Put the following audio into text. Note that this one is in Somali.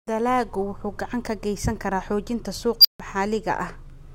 Dalaggu wuxuu gacan ka geysan karaa xoojinta suuqa maxalliga ah.